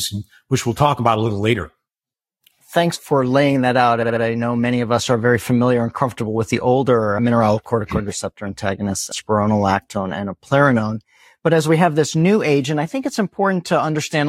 which we'll talk about a little later. Thanks for laying that out. I know many of us are very familiar and comfortable with the older mineralocorticoid receptor antagonists, spironolactone and eplerenone. But as we have this new agent, I think it's important to understand